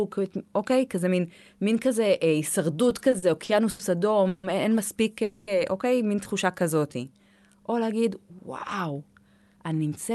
אוקיי? כזה מין, מין כזה אה, הישרדות כזה, אוקיינוס אדום, אין, אין מספיק, אה, אוקיי? מין תחושה כזאתי. או להגיד, וואו, אני נמצאת